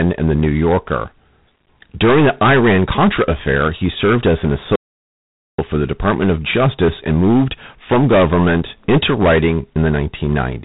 and The New Yorker. During the Iran Contra affair, he served as an associate for the Department of Justice and moved from government into writing in the 1990s.